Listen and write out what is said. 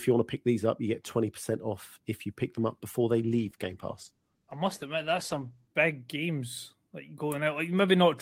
if you want to pick these up, you get 20% off if you pick them up before they leave Game Pass. I must admit, that's some big games like going out. Like maybe not